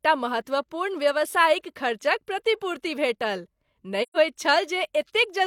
एकटा महत्वपूर्ण व्यावसायिक खर्चक प्रतिपूर्ति भेटल , नहि होइत छल जे एतेक